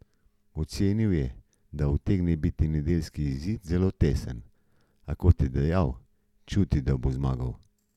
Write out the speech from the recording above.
Ocenil je, da utegne biti nedeljski izid zelo tesen, a, kot je dejal, čuti, da bo zmagal.